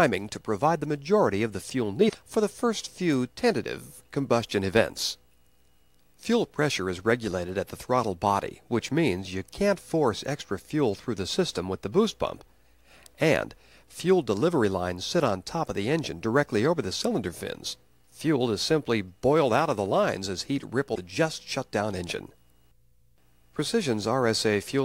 priming to provide the majority of the fuel needed for the first few tentative combustion events. Fuel pressure is regulated at the throttle body, which means you can't force extra fuel through the system with the boost pump. And fuel delivery lines sit on top of the engine directly over the cylinder fins. Fuel is simply boiled out of the lines as heat ripples the just shut down engine. Precision's RSA fuel